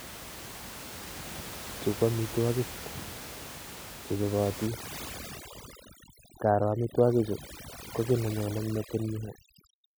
Chuu ko amitwokik chechobotin, ing'aroo amitwokichu ko kiit nenyone metinyun